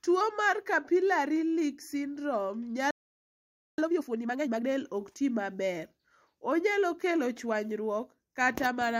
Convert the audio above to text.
Tuwo mar capillary leak syndrome nyalo miyo fuonni mang'eny mag del ok ti maber, onyalo kelo chwanyruok, kata mana